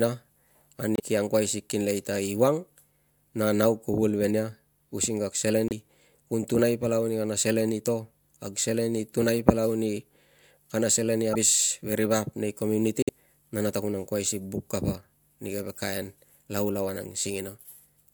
rina na iuang na nau kuvul ve nia using kag selea i kun tuvai ni kana selea i to kag selea i tunai palau abis ve ri vap nei komuniti na nata kon buk kapa ni keve kaea iau lauang singina